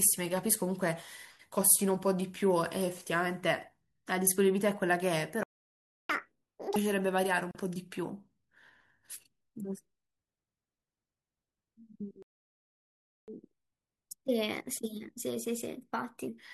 che capisco comunque costino un po' di più e effettivamente la disponibilità è quella che è, però mh, mi piacerebbe variare un po' di più. Sì, sì, sì, sì, sì, infatti.